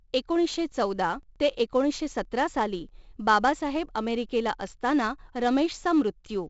एकोणीसशे चौदा ते एकोणीसशे सतरा साली बाबासाहेब अमेरिकेला असताना रमेशचा मृत्यू.